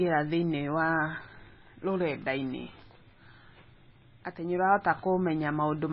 thĩinĩ wa rũrenda-inĩ , atĩ nĩ ũrahota kũmenya maũndũ